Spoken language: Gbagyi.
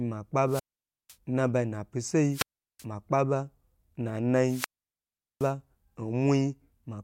nma kpa nnabayi napyi sege makpa ba na nayi n muyi ma